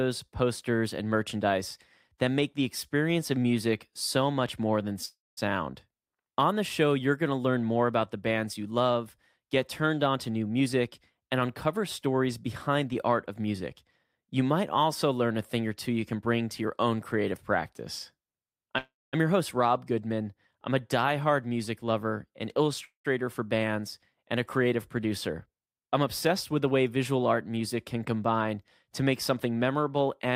posters, and merchandise that make the experience of music so much more than sound. On the show, you're going to learn more about the bands you love, get turned on to new music, and uncover stories behind the art of music. You might also learn a thing or two you can bring to your own creative practice. I'm your host, Rob Goodman. I'm a die-hard music lover, an illustrator for bands, and a creative producer. I'm obsessed with the way visual art music can combine to make something memorable and